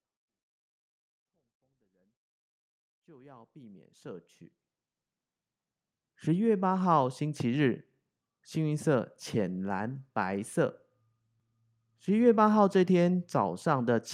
脏病、痛风的人，就要避免摄取。十一月八号，星期日。幸运色浅蓝、白色。十一月八号这天早上的